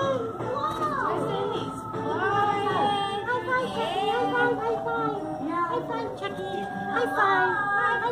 moves.